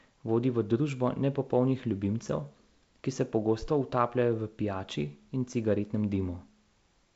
vodi v družbo nepopolnih ljubimcev, ki se pogosto utapljajo v pijači in cigaretnem dimu.